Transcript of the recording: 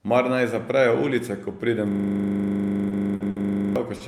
Mar naj zaprejo ulice, ko pridem igral